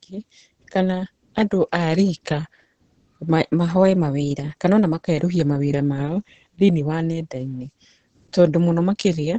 kana andũ a riika mahoe mawĩra. Kana ona makerũhia mawĩra mao thĩini wa nenda-inĩ. Tondũ mũno makĩria,